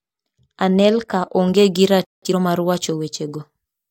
Anelka onge gi ratiro mar wacho wechego".